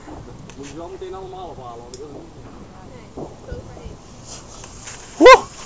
Moet je wel meteen allemaal ophalen, want ik wil het niet. Nee, ik zo maar niet.